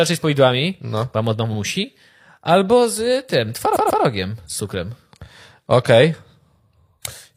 raczej z powidłami, no. mam od mamusi, albo z tym, twarogiem z cukrem. Okej. Okay.